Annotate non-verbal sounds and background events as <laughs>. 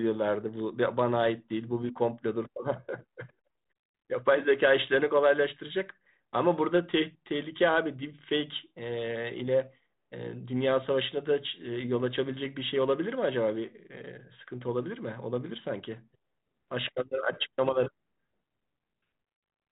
ediyorlardı. Bu bana ait değil. Bu bir komplodur falan. <laughs> Yapay zeka işlerini kolaylaştıracak. Ama burada te- tehlike abi deepfake e, ile e, dünya savaşına da ç- e, yol açabilecek bir şey olabilir mi acaba? Bir e, sıkıntı olabilir mi? Olabilir sanki. Başkanların açıklamaları